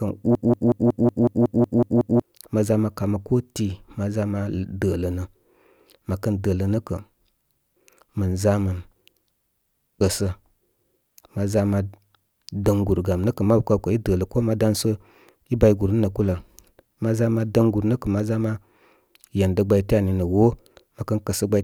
kən ú, Ma ʒa ma kam ə koo ti ma ʒa ma dələnə. Mə kən dələ nə’ kə̀, mən za mən əsə. Ma ʒa ma dəy gùr, fam nə kə’ mabu kaw kə̀ í dələ koo ma dan so í bay gùr nə’ nə’ kulə āl. Ma z’a ma dəŋ gùr nə́ kə̍ ma ʒa ma yen də gbayte’ ami nə wó. Mə kən kəsə gbay